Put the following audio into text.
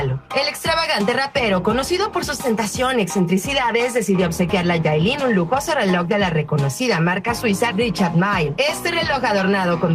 El extravagante rapero, conocido por su ostentación y excentricidades, decidió obsequiarle a Yailin un lujoso reloj de la reconocida marca suiza Richard Mille. Este el este reloj adornado con